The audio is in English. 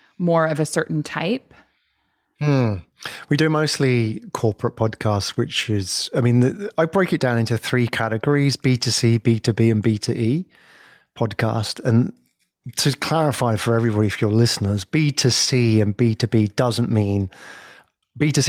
more of a certain type? Hmm. We do mostly corporate podcasts, which is, I mean, the, I break it down into three categories B2C, B2B, and B2E podcast. And to clarify for everybody, if you're listeners, B2C and B2B doesn't mean B2C